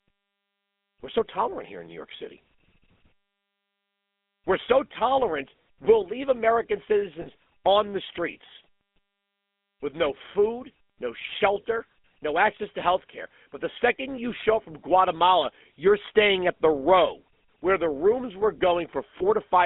We're so tolerant here in New York City. We're so tolerant, we'll leave American citizens on the streets with no food, no shelter, no access to health care. But the second you show up from Guatemala, you're staying at the row where the rooms were going for four to five